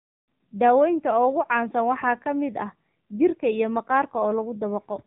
Daawaynta ugu caansan waxaa ka mid ah corticosteroids iyo jirka (maqaarka lagu dabaqo)